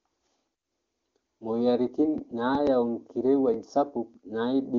Moyiaritin naayau enkirowuaj sapuk naaidim